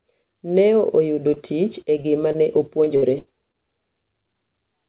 New oyudo tich e gima ne opuonjre.